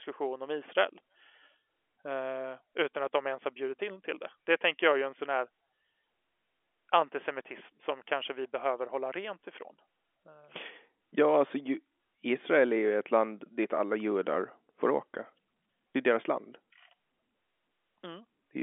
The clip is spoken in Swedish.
diskussion om Israel. Eh, utan att de ens har bjudit in till det. Det tänker jag är en sån här antisemitism som kanske vi behöver hålla rent ifrån. Eh. Ja, alltså Israel är ju ett land dit alla judar får åka. Det är deras land. Mm. Det är